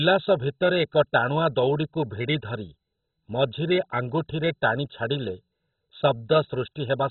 ଗିଲାସ ଭିତରେ ଏକ ଟାଣୁଆ ଦଉଡ଼ିକୁ ଭିଡ଼ି ଧରି ମଝିରେ ଆଙ୍ଗୁଠିରେ ଟାଣି ଛାଡ଼ିଲେ ଶବ୍ଦ ସୃଷ୍ଟି ହେବା